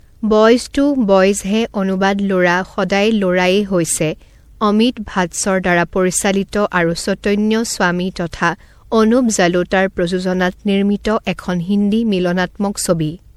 Boys তো boys হে অনুবাদ ল'ৰা সদায় ল'ৰায়েই হৈছে অমিত ভাটছৰ দ্বাৰা পৰিচালিত আৰু চৈতন্য স্বামী তথা অনুপ জালোটাৰ প্ৰযোজনাত নিৰ্মিত এখন হিন্দী মিলনাত্মক ছবি।